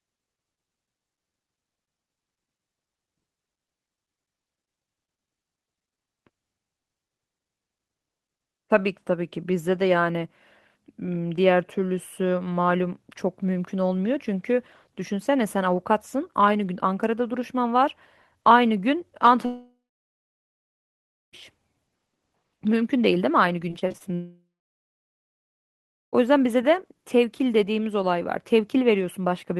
Tabii ki tabii ki bizde de yani m, diğer türlüsü malum çok mümkün olmuyor. Çünkü düşünsene sen avukatsın. Aynı gün Ankara'da duruşman var. Aynı gün Antalya'da iş? Mümkün değil değil mi aynı gün içerisinde O yüzden bize de tevkil dediğimiz olay var. Tevkil veriyorsun başka bir